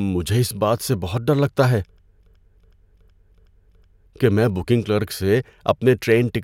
مجھے اس بات سے بہت ڈر لگتا ہے کہ میں بکنگ کلرک سے اپنے ٹرین